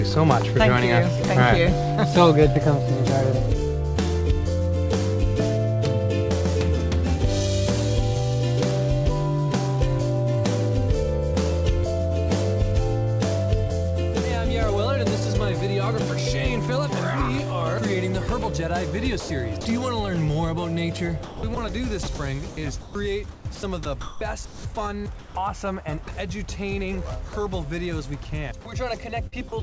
so much for thank joining you. us. Thank right. you. so good to come to the garden. Hey, I'm Yarrow Willard, and this is my videographer Shane and we are creating the Herbal Jedi video series. Do you want to learn more? nature. What we want to do this spring is create some of the best fun, awesome, and edutaining herbal videos we can. We're trying to connect people